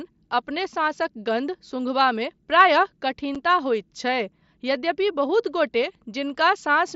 अपने साँसक गन्ध सूंघबामे प्रायः कठिनता होइत छै, यद्यपि बहुत गोटे जिनका साँसमे